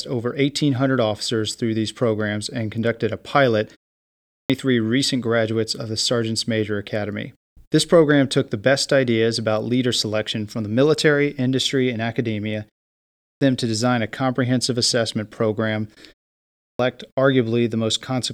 over 1,800 officers through these programs and conducted a pilot 23 recent graduates of the Sergeant's Major Academy. This program took the best ideas about leader selection from the military, industry, and academia them to design a comprehensive assessment program select arguably the most consequential